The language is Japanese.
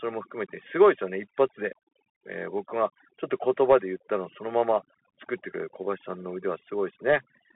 それも含めてすごいですよね一発で、えー、僕がちょっと言葉で言ったのをそのまま作ってくれる小林さんの腕はすごいですね。